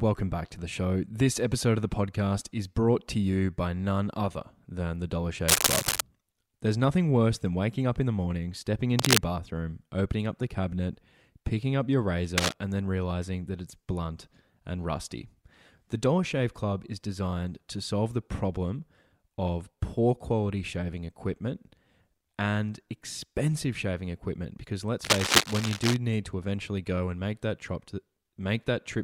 welcome back to the show. This episode of the podcast is brought to you by none other than the Dollar Shave Club. There's nothing worse than waking up in the morning, stepping into your bathroom, opening up the cabinet, picking up your razor, and then realizing that it's blunt and rusty. The Dollar Shave Club is designed to solve the problem of poor quality shaving equipment and expensive shaving equipment because let's face it, when you do need to eventually go and make that chop to make that trip